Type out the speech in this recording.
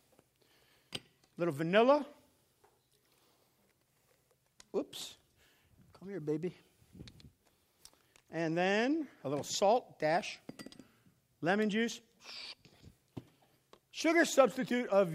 A little vanilla. Oops. Come here, baby. And then a little salt, dash, lemon juice, sugar substitute of